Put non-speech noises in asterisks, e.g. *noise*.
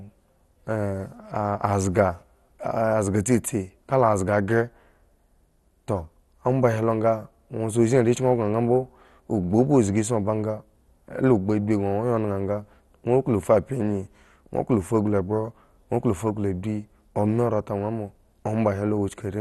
*hesitation* azhga azhga tsitsi la azhga ghre toh omba he lo nga ŋwo sa zhi are chiki gŋo ka kambo agbu bo zgigin ba nga ŋwo e la gbuagbi gno dwo ya naha nga ŋwo no fu abye ngyi ŋwo klo fu anglu bho ko oklo fu anglu agbi o mi ran ta ŋwo mo omba he lo wo chuku ae